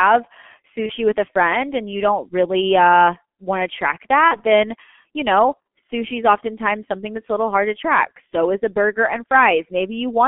have sushi with a friend and you don't really uh want to track that, then, you know, sushi's oftentimes something that's a little hard to track. So is a burger and fries. Maybe you want